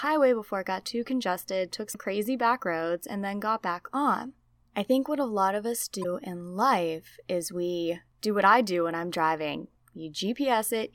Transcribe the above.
highway before it got too congested, took crazy back roads, and then got back on. I think what a lot of us do in life is we do what I do when I'm driving. You GPS it,